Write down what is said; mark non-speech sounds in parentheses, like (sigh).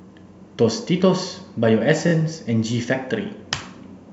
Tostitos Bio Essence and G Factory (noise)